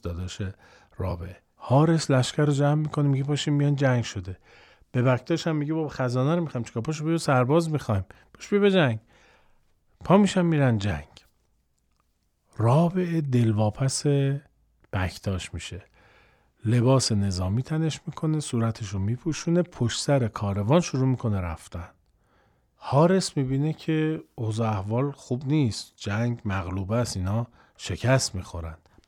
داداش رابعه حارس لشکر رو جمع میکنه میگه پاشیم میان جنگ شده به بکتاش هم میگه بابا خزانه رو میخوایم چیکار پاشو سرباز میخوایم پاش بیا جنگ پا میشن میرن جنگ رابعه دلواپس بکتاش میشه لباس نظامی تنش میکنه صورتش رو میپوشونه پشت سر کاروان شروع میکنه رفتن هارس میبینه که اوضاع احوال خوب نیست جنگ مغلوب است اینا شکست میخورند